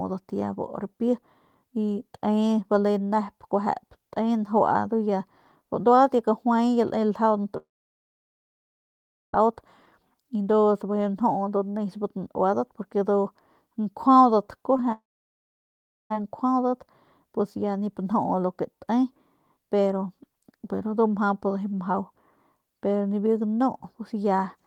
ya bu ripi y te bale nep kuejep te njua ndu ya banduadat de kajuay ya le ljaunt njiaut y ndudat bijiy nju nesbat nuadat porque ndudat nkjuaudatkueje ya nkjuaudat pus ya nip nju lo ke te pero ndu mjap bijiy